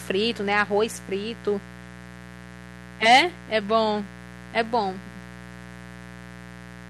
frito, né? Arroz frito. É? É bom. É bom.